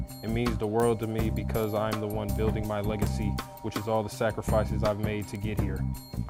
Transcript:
It means the world to me because I'm the one building my legacy, which is all the sacrifices I've made to get here.